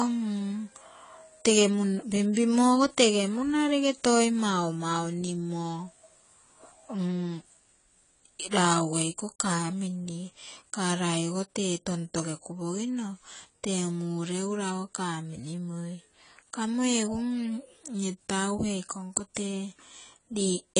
pimpimogo tege munarege toi mau mau nimo lague iko kamini karaie ogo tee tontoge kupogino tee mureugu lague kaminigui. kamo egu mne tata egu ei konko tee